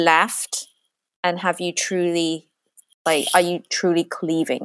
left and have you truly, like, are you truly cleaving